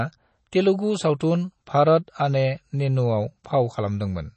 तेलुगु सावथुन भारत अने नेनूआव फाव खालादोंमोन।